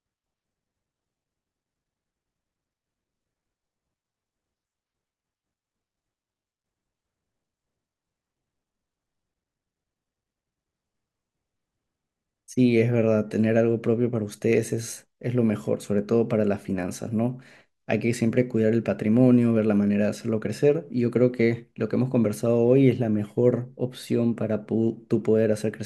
Sí, es verdad, tener algo propio para ustedes es, es lo mejor, sobre todo para las finanzas, ¿no? Hay que siempre cuidar el patrimonio, ver la manera de hacerlo crecer, y yo creo que lo que hemos conversado hoy es la mejor opción para pu- tú poder hacer crecer